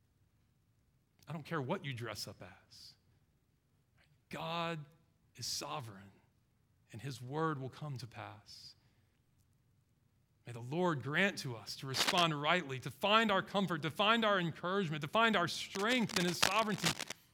I don't care what you dress up as. God is sovereign, and his word will come to pass. May the Lord grant to us to respond rightly, to find our comfort, to find our encouragement, to find our strength in his sovereignty.